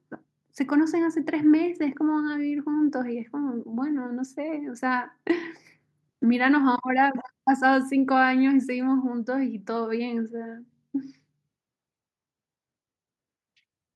se conocen hace tres meses, ¿cómo van a vivir juntos? Y es como, bueno, no sé, o sea, míranos ahora, han pasado cinco años y seguimos juntos y todo bien, o sea,